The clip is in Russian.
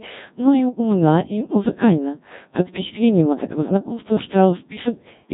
но и умна и музыкальна. Под впечатлением от этого знакомства Штраус пишет и